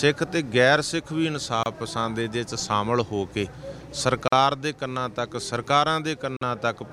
ਸਿੱਖ ਤੇ ਗੈਰ ਸਿੱਖ ਵੀ ਇਨਸਾਫ ਪਸੰਦ ਦੇ ਵਿੱਚ ਸ਼ਾਮਲ ਹੋ ਕੇ ਸਰਕਾਰ ਦੇ ਕੰਨਾਂ ਤੱਕ ਸਰਕਾਰਾਂ ਦੇ ਕੰਨਾਂ ਤੱਕ